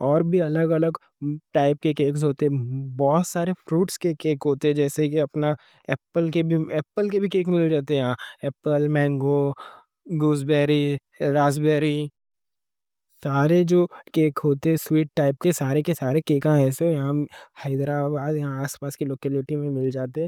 اور بھی الگ الگ ٹائپ کے کیکاں ہوتے۔ بہت سارے فروٹ کے کیک ہوتے، جیسے کہ اپنا ایپل کے بھی کیک مل جاتے، ایپل، مینگو، گوزبیری، راس بیری۔ سویٹ ٹائپ کے سارے کے سارے کیکاں حیدرآباد یہاں آس پاس کے لوکیلٹی میں مل جاتے۔